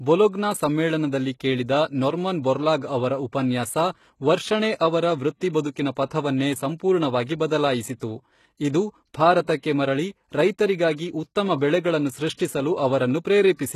Bologna ಸಮ್ಮೇಳನದಲ್ಲಿ ಕೇಳಿದ Norman Borlaug ಅವರ ಉಪನ್ಯಾಸ ವರ್ಷಣೇ ಅವರ ವೃತ್ತಿಬದುಕಿನ ಪಥವನ್ನೇ ಸಂಪೂರ್ಣವಾಗಿ ಬದಲಾಯಿಸಿತು, ಇದು, ಭಾರತಕ್ಕೆ ಮರಳಿ ರೈತರಿಗಾಗಿ ಉತ್ತಮ ಬೆಳೆಗಳನ್ನು ಸೃಷ್ಟಿಸಲು ಅವರನ್ನು ಪ್ರೇರೇಪಿಸಿತು,